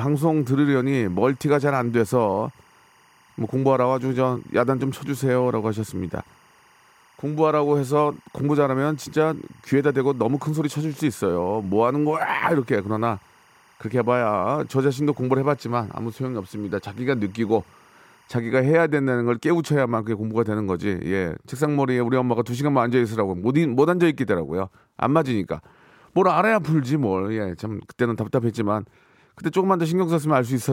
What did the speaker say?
방송 들으려니 멀티가 잘 안 돼서 뭐 공부하라고 아주 전 야단 좀 쳐주세요라고 하셨습니다. 공부하라고 해서 공부 잘하면 진짜 귀에다 대고 너무 큰 소리 쳐줄 수 있어요. 뭐 하는 거야 이렇게 그러나 그렇게 해봐야 저 자신도 공부를 해봤지만 아무 소용이 없습니다. 자기가 느끼고 자기가 해야 된다는 걸 깨우쳐야만 그게 공부가 되는 거지. 예. 책상머리에 우리 엄마가 두 시간만 앉아있으라고. 못, 못 앉아있기더라고요. 안 맞으니까. 뭘 알아야 풀지 뭘. 예. 참, 그때는 답답했지만, 그때 조금만 더 신경 썼으면 알 수